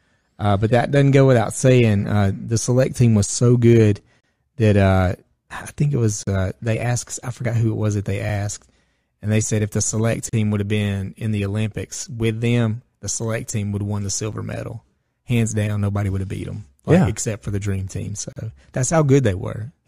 Uh, but that doesn't go without saying. the select team was so good that I think it was they asked. I forgot who it was that they asked, and they said if the select team would have been in the Olympics with them, the select team would have won the silver medal, hands down. Nobody would have beat them like, yeah. except for the dream team. So that's how good they were.